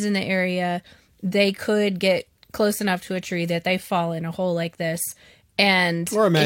in the area, they could get close enough to a tree that they fall in a hole like this. And or